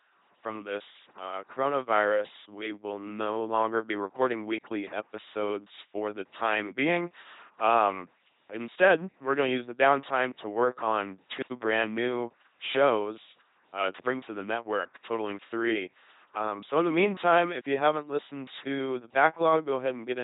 from this uh, coronavirus, we will no longer be recording weekly episodes for the time being. Um, instead, we're going to use the downtime to work on two brand new shows uh, to bring to the network, totaling three. Um, so, in the meantime, if you haven't listened to the backlog, go ahead and get